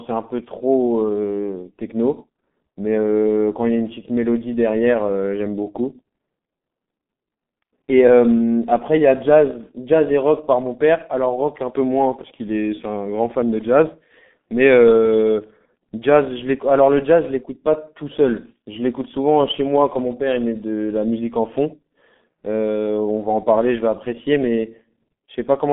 c'est un peu trop euh, techno, mais euh, quand il y a une petite mélodie derrière, euh, j'aime beaucoup. Et euh, après, il y a jazz, jazz et rock par mon père. Alors rock un peu moins parce qu'il est, c'est un grand fan de jazz, mais euh, jazz, je l'écou- Alors le jazz, je l'écoute pas tout seul. Je l'écoute souvent chez moi quand mon père il met de la musique en fond. Euh, on va en parler, je vais apprécier, mais je sais pas comment